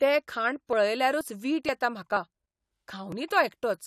तें खाण पळयल्यारूच वीट येता म्हाका, खावूंदी तो एकटोच.